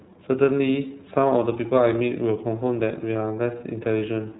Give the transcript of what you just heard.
certainly some of the people I meet will confirm that we are less intelligent